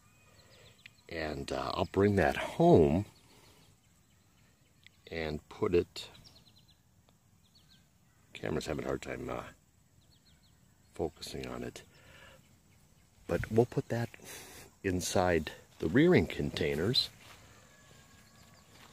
and uh, I'll bring that home and put it. Camera's having a hard time. Uh, focusing on it. But we'll put that inside the rearing containers.